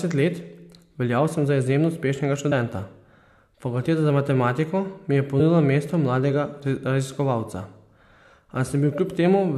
let, veljal sem za izjemno uspešnega študenta, fakulteta za matematiko mi je ponudila mesto mladega raziskovalca, a sem bil kljub temu